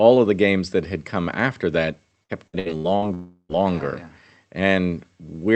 all of the games that had come after that kept getting longer longer. Oh, yeah and we're